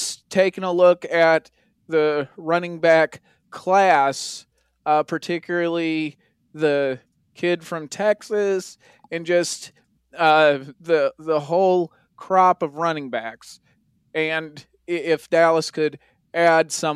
taking a look at the running back class, uh, particularly the kid from Texas and just uh, the the whole crop of running backs. And if Dallas could add